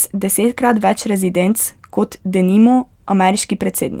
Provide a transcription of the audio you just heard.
desetkrat več rezidenc kot, denimo, ameriški predsednik.